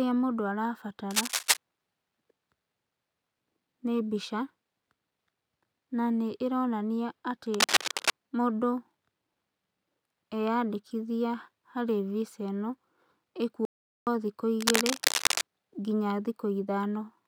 mũndũ arabatara , nĩ mbica na nĩ ĩronania atĩ mũndũ eandĩkithia harĩ Visa ta ĩno, ĩkuoya o thikũ igĩrĩ, nginya thikũ ithano